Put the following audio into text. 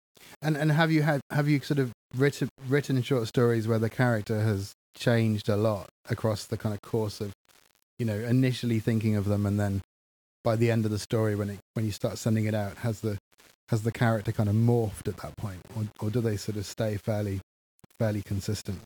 and and have you had have you sort of written written short stories where the character has changed a lot across the kind of course of, you know, initially thinking of them and then by the end of the story when it when you start sending it out has the has the character kind of morphed at that point or or do they sort of stay fairly fairly consistent?